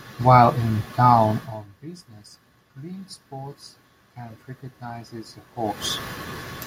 While in town on business, Clint spots and recognizes the horse.